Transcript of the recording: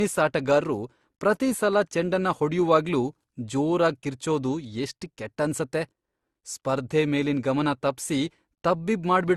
tennis ಆಟಗಾರ್ರು ಪ್ರತೀ ಸಲ ಚೆಂಡನ್ನ ಹೊಡ್ಯುವಾಗ್ಲೂ ಜೋರಾಗ್ ಕಿರ್ಚೋದು ಎಷ್ಟ್ ಕೆಟ್ಟನ್ಸತ್ತೆ, ಸ್ಪರ್ಧೆ ಮೇಲಿನ್ ಗಮನ ತಪ್ಸಿ ತಬ್ಬಿಬ್ಬ್